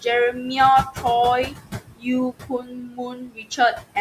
Jeremiah Choy Eu Keng Mun Richard